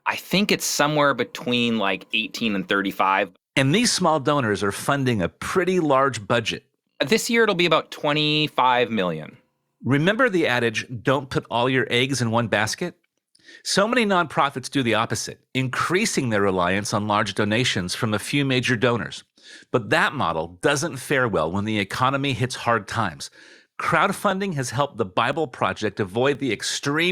I think it's somewhere between like 18 and 35. And these small donors are funding a pretty large budget. This year it'll be about 25 million. Remember the adage don't put all your eggs in one basket? So many nonprofits do the opposite, increasing their reliance on large donations from a few major donors. But that model doesn't fare well when the economy hits hard times. Crowdfunding has helped the Bible Project avoid the extreme